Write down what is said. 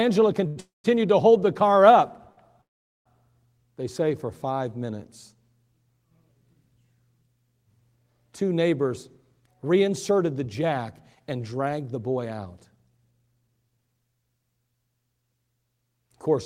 Angela continued to hold the car up, they say for five minutes, two neighbors reinserted the jack and dragged the boy out. course,